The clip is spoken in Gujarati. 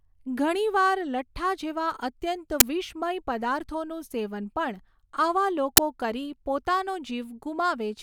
ઘણીવાર લઠ્ઠા જેવા અત્યંત વિષમય પદાર્થોનું સેવન પણ આવા લોકો કરી પોતાનો જીવ ગુમાવે